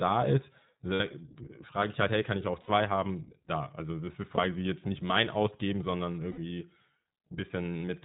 da ist, frage ich halt, hey, kann ich auch zwei haben? Da. Also das ist quasi jetzt nicht mein Ausgeben, sondern irgendwie ein bisschen mit